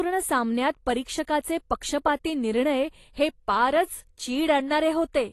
सामन्यात परीक्षकाचे पक्षपाती निर्णय हे पारच चीड आणणारे होते.